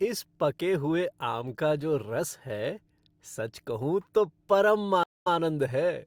इस पके हुए आम का जो रस है, सच कहूँ तो परम आनंद है।